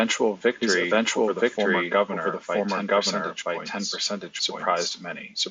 His eventual victory over the former governor by ten percentage points